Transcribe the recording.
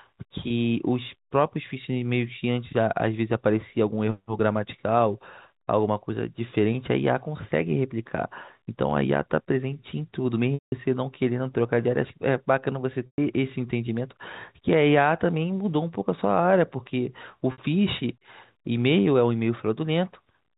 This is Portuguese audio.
que os próprios fichas meio que antes, a- às vezes aparecia algum erro gramatical, alguma coisa diferente, a IA consegue replicar. Então a IA está presente em tudo, mesmo você não querendo trocar de área. Acho que É bacana você ter esse entendimento que a IA também mudou um pouco a sua área, porque o phishing e-mail é um e-mail fraudulento,